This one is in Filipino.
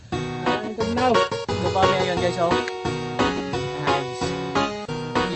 now? Ito ano pa guys oh